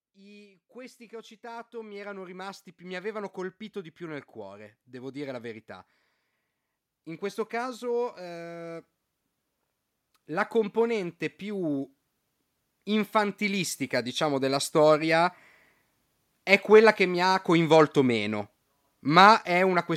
I, questi che ho citato mi erano rimasti, mi avevano colpito di più nel cuore, devo dire la verità. In questo caso, eh, la componente più infantilistica, diciamo, della storia è quella che mi ha coinvolto meno ma è una